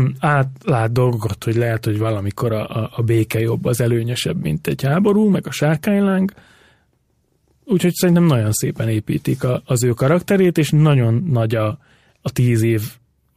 átlát dolgokat, hogy lehet, hogy valamikor a, a, a béke jobb, az előnyesebb, mint egy háború, meg a sárkányláng. Úgyhogy szerintem nagyon szépen építik a, az ő karakterét, és nagyon nagy a, a tíz év